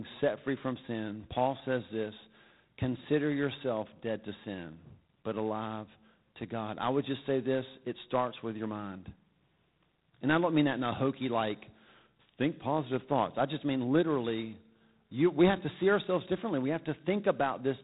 set free from sin, Paul says this consider yourself dead to sin, but alive to God. I would just say this it starts with your mind. And I don't mean that in a hokey, like, think positive thoughts. I just mean literally you, we have to see ourselves differently. We have to think about this